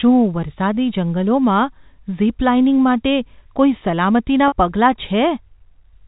શું વરસાદી જંગલોમાં ઝિપ લાઇનિંગ માટે કોઈ સલામતીનાં પગલાં છે?